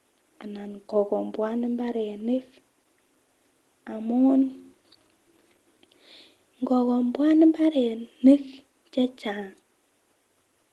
anan kogomboan imbarenik amuun ngogomboan imbarenik chechang